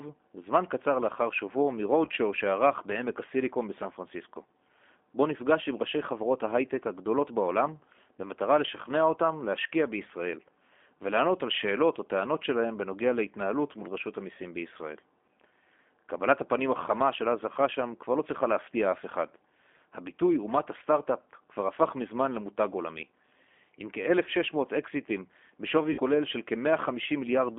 זמן קצר לאחר שובו מרוד שואו שערך בעמק הסיליקום בסן פרנסיסקו. בו נפגש עם ראשי חברות ההייטק הגדולות בעולם, במטרה לשכנע אותם להשקיע בישראל, ולענות על שאלות או טענות שלהם בנוגע להתנהלות מול רשות המיסים בישראל. קבלת הפנים החמה שלה זכה שם כבר לא צריכה להפתיע אף אחד. הביטוי אומת הסטארט-אפ כבר הפך מזמן למותג עולמי. עם כ-1,600 אקזיטים בשווי כולל של כ-150 מיליארד